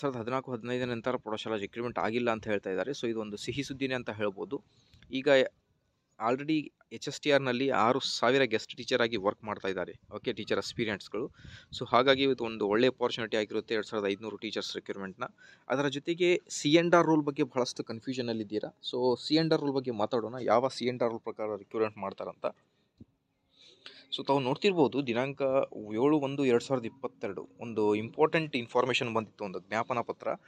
ಸಾವಿರದ ಹದಿನಾಲ್ಕು ಹದಿನೈದರ ನಂತರ ಪ್ರೌಢಶಾಲಾ ರಿಕ್ರೂಟ್ಮೆಂಟ್ ಆಗಿಲ್ಲ ಅಂತ ಹೇಳ್ತಾ ಇದ್ದಾರೆ ಸೊ ಇದೊಂದು ಸಿಹಿ ಸುದ್ದಿನೇ ಅಂತ ಹೇಳ್ಬೋದು ಈಗ ಆಲ್ರೆಡಿ ಎಚ್ ಎಸ್ ಟಿ ಆರ್ನಲ್ಲಿ ಆರು ಸಾವಿರ ಗೆಸ್ಟ್ ಟೀಚರ್ ಆಗಿ ವರ್ಕ್ ಮಾಡ್ತಾ ಇದ್ದಾರೆ ಓಕೆ ಟೀಚರ್ ಎಕ್ಸ್ಪೀರಿಯನ್ಸ್ಗಳು ಸೊ ಹಾಗಾಗಿ ಇದು ಒಂದು ಒಳ್ಳೆ ಅಪಾರ್ಚುನಿಟಿ ಆಗಿರುತ್ತೆ ಎರಡು ಸಾವಿರದ ಐದುನೂರು ಟೀಚರ್ಸ್ ರಿಕ್ರೂಟ್ಮೆಂಟ್ನ ಅದರ ಜೊತೆಗೆ ಸಿ ಎಂಡ್ ಆರ್ ರೂಲ್ ಬಗ್ಗೆ ಬಹಳಷ್ಟು ಕನ್ಫ್ಯೂಷನಲ್ಲಿದ್ದೀರಾ so C and R rule ಬಗ್ಗೆ ಮಾತಾಡೋಣ ಯಾವ ಸಿ ಎಂಡ್ ಆರ್ ರೂಲ್ ಪ್ರಕಾರ ರಿಕ್ರೂಟ್ಮೆಂಟ್ ಮಾಡ್ತಾರಂತ ಸೊ ತಾವು ನೋಡ್ತಿರ್ಬೋದು ದಿನಾಂಕ ಏಳು ಒಂದು ಎರಡು ಸಾವಿರದ ಇಪ್ಪತ್ತೆರಡು ಒಂದು ಇಂಪಾರ್ಟೆಂಟ್ ಇನ್ಫಾರ್ಮೇಷನ್ ಬಂದಿತ್ತು ಒಂದು ಜ್ಞಾಪನ ಪತ್ರ